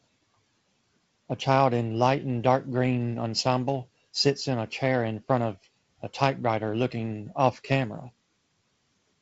A child in a light and dark green ensemble sits in a chair in front of a typewriter looking offcamera